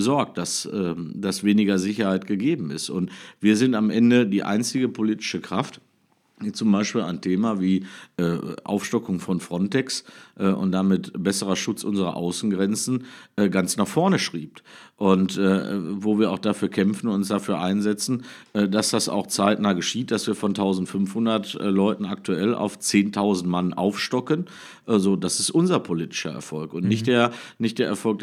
sorgt, dass, äh, dass weniger Sicherheit gegeben ist. Und wir sind am Ende die einzige politische Kraft, zum Beispiel ein Thema wie äh, Aufstockung von Frontex äh, und damit besserer Schutz unserer Außengrenzen äh, ganz nach vorne schrieb. Und äh, wo wir auch dafür kämpfen und uns dafür einsetzen, äh, dass das auch zeitnah geschieht, dass wir von 1500 äh, Leuten aktuell auf 10.000 Mann aufstocken. Also das ist unser politischer Erfolg und mhm. nicht, der, nicht der Erfolg